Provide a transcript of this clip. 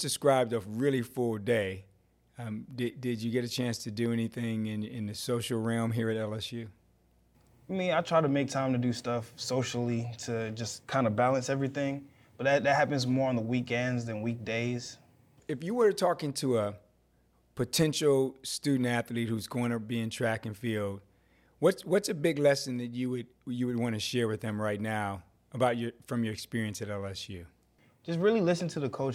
described a really full day. Um, did, did you get a chance to do anything in, in the social realm here at LSU? I mean, I try to make time to do stuff socially to just kind of balance everything, but that, that happens more on the weekends than weekdays if you were talking to a potential student athlete who's going to be in track and field, what's what's a big lesson that you would you would want to share with them right now about your from your experience at LSU? Just really listen to the coaches.